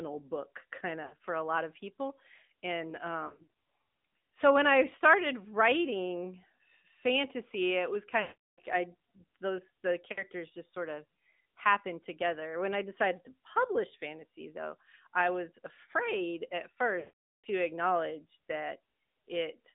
book kind of for a lot of people and um so when I started writing fantasy it was kind I those the characters just sort of happen together. When I decided to publish fantasy, though, I was afraid at first to acknowledge that it